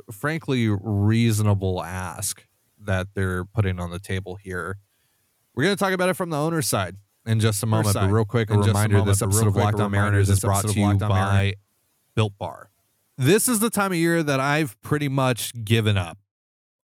frankly reasonable ask that they're putting on the table here. We're going to talk about it from the owner's side in just a moment, but real quick, a reminder this episode of Locked On Mariners is brought to you by Built Bar. This is the time of year that I've pretty much given up